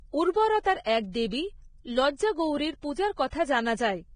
উর্বরতার এক দেবী লজ্জা গৌরীর পূজার কথা জানা যায়।